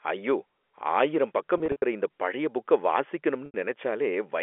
ஐயோ! ஆயிரம் பக்கம் இருக்குற இந்த பழைய புக்க வாசிக்கணும்னு நினைச்சாலே